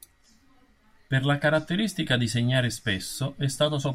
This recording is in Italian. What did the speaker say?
Per la caratteristica di segnare spesso, è stato